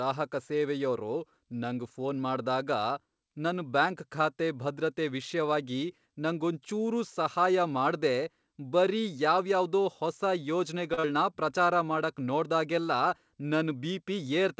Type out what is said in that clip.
ಗ್ರಾಹಕ ಸೇವೆಯೋರು ನಂಗ್ ಫೋನ್ ಮಾಡ್ದಾಗ, ನನ್ ಬ್ಯಾಂಕ್ ಖಾತೆ ಭದ್ರತೆ ವಿಷ್ಯವಾಗಿ ನಂಗೊಂಚೂರೂ ಸಹಾಯ ಮಾಡ್ದೆ ಬರೀ ಯಾವ್ಯಾವ್ದೋ ಹೊಸ ಯೋಜ್ನೆಗಳ್ನ ಪ್ರಚಾರ ಮಾಡಕ್ ನೋಡ್ದಾಗೆಲ್ಲ ನನ್ ಬಿ.ಪಿ. ಏರ್ತಾ